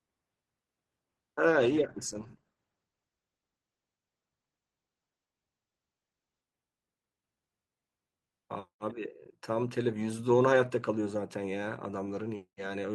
Ha iyi yapmışsın. A- Abi tam telef yüzde onu hayatta kalıyor zaten ya adamların. Yani